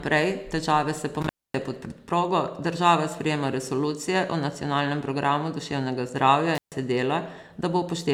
naprej, težave se pod preprogo, država sprejema resolucije o nacionalnem programu duševnega zdravja se dela, da bo